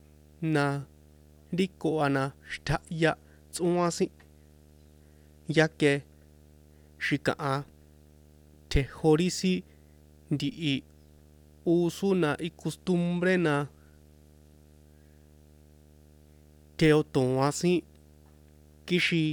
na ri iko a na xitjahya tsꞌóan sin ya que xi̱kaha tjejó ri sin ntihi usó na kostumbre na tjeotoa̱n sin kixin